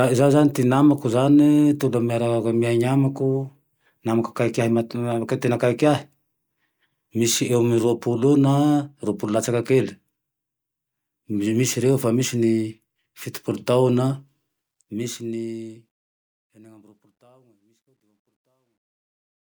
zaho zane ty namako zane e, ty olo miaraky miaina amiko, namako ten-tena akaiky ahy, misy eo amy ropolo eo na roapolo latsaka kely, misy reo efa fitopolo taona, misy ny eninambiroapolo taona, misy koa dimapolo taona,